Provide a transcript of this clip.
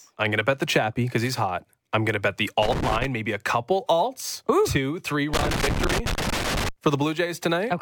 I'm gonna bet the Chappie because he's hot. I'm gonna bet the alt line, maybe a couple alts, Ooh. two three run victory for the Blue Jays tonight.